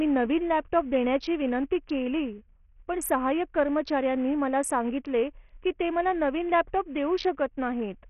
मी नवीन लॅपटॉप देण्याची विनंती केली पण सहाय्यक कर्मचाऱ्यांनी मला सांगितले की ते मला नवीन लॅपटॉप देऊ शकत नाहीत.